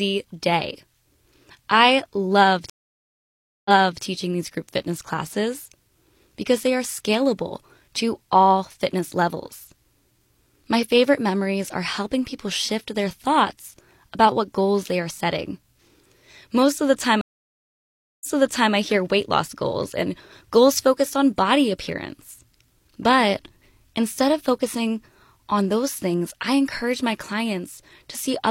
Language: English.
day. I love teaching these group fitness classes because they are scalable to all fitness levels. My favorite memories are helping people shift their thoughts about what goals they are setting. Most of the time, I hear weight loss goals and goals focused on body appearance. But instead of focusing on those things, I encourage my clients to see